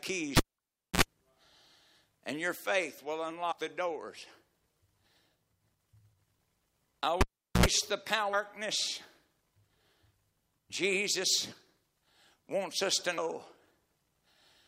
keys and your faith will unlock the doors. I will release the powers darkness. Jesus wants us to know.